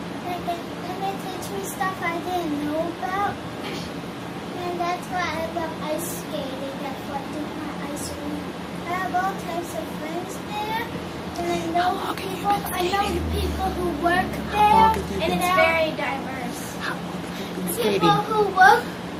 and, they, and they teach me stuff I didn't know about. And that's why I love ice skating. That's what did my ice cream. I have all types of friends there, and I know people. I know people who work there, and it's very diverse. How long have you been skating? People who work.